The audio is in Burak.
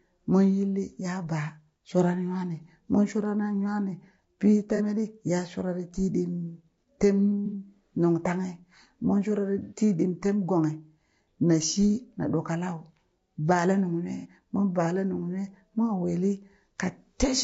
mon yilli ya baa shurare nwani mon shurarra nwa ni pi temeɗi ya shurare ti ɗim tem nungtanghe mon shurare ti ɗim tem gonghi na shi na ɗo kalau, bale nungnwe mon bale nungnwe mwa wili ka teshi